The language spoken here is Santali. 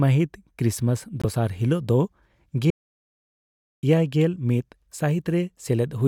ᱢᱟᱹᱦᱤᱛ, ᱠᱨᱤᱥᱢᱟᱥ ᱫᱚᱥᱟᱨ ᱦᱤᱞᱳᱜ ᱫᱚ, ᱜᱮᱞ ᱮᱭᱟᱭᱜᱮᱞ ᱢᱤᱛ ᱥᱟᱹᱦᱤᱛᱨᱮ ᱥᱮᱞᱮᱫ ᱦᱩᱭ